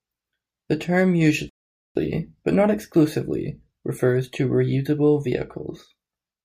The term usually, but not exclusively, refers to reusable vehicles.